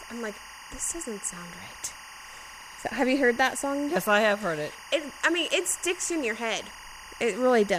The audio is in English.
I'm like this doesn't sound right. So have you heard that song? Yes, I have heard it. It I mean it sticks in your head. It really